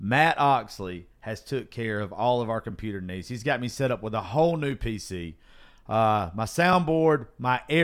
Matt Oxley has took care of all of our computer needs. He's got me set up with a whole new PC. Uh, my soundboard, my